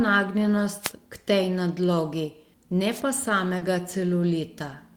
nagnjenost k tej nadlogi, ne pa samega celulita.